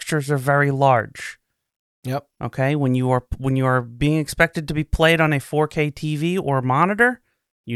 textures are very large. Yep. Okay. When you are when you are being expected to be played on a 4K TV or monitor, you